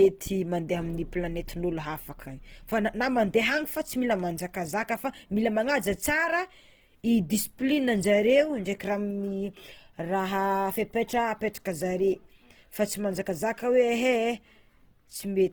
mety mande amin'ny planetin'olo hafa akagny fa na mande hany fa tsy mila manjakazaka fa mila manaja tsara i disciplinanjareo ndraiky raha raha fepetra apetraka zare fa tsy manjakazaka hoe ehe, tsy mety